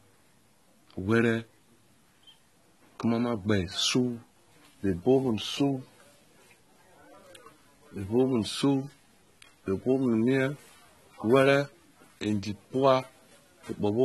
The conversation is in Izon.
weri keme ama gbe sou be bou nere sou be bou mene mei endi pua ekpo